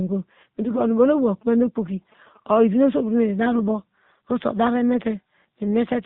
kon onabow nu owei ikome okpoki or iyi no oso vrome idar obow oso daremet